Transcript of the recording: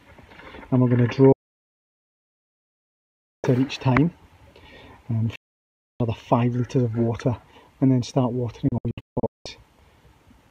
and we're going to draw litre each time and another five litres of water and then start watering all your pots.